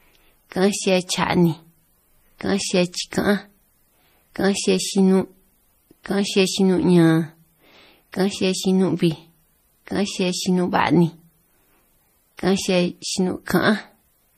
ka'anj xihia cha'ninj, ka'anj xihia chika'anj, ka'anj xihia chinun', ka'anj xihia chinun' ñan, ka'anj xihia chinun' bij, ka'anj xihia chinun' ba'ninj, ka'anj xihia chinun' ka'anj,